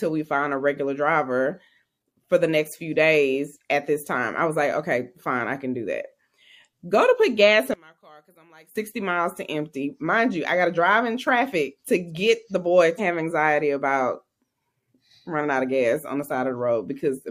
we find a regular driver for the next few days at this time? I was like, okay, fine, I can do that. Go to put gas in my car because I'm like 60 miles to empty. Mind you, I got to drive in traffic to get the boy have anxiety about running out of gas on the side of the road because